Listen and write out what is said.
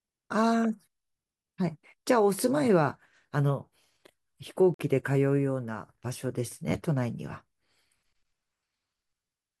ああ、はい。じゃあ、お住まいは、あの、飛行機で通うような場所ですね、都内には。